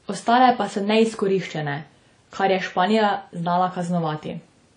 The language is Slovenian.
Ostale pa so neizkoriščene, kar je Španija znala kaznovati.